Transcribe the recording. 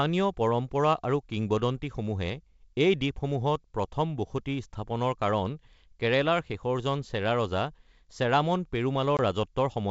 স্থানীয় পৰম্পৰা আৰু কিংবদন্তিসমূহে এই দ্বীপসমূহত প্ৰথম বসতি স্থাপনৰ কাৰণ কেৰেলাৰ শেষৰজন চেৰা ৰজা চেৰামন পেৰুমালৰ ৰাজত্বৰ